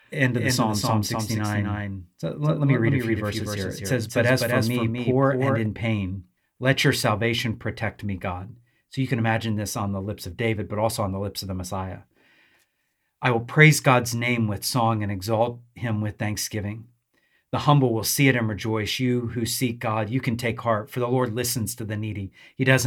end of the psalm, Psalm 69, so let, let me read a few verses here. It says, But as for me, poor and in pain, let your salvation protect me, God. So you can imagine this on the lips of David, but also on the lips of the Messiah. I will praise God's name with song and exalt him with thanksgiving. The humble will see it and rejoice. You who seek God, you can take heart, for the Lord listens to the needy. He doesn't